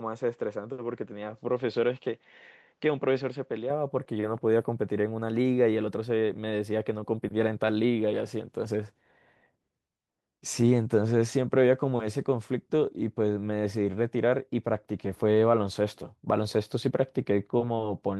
más estresante porque tenía profesores que que un profesor se peleaba porque yo no podía competir en una liga y el otro se me decía que no compitiera en tal liga y así. Entonces, sí, entonces siempre había como ese conflicto y pues me decidí retirar y practiqué, fue baloncesto. Baloncesto sí practiqué como,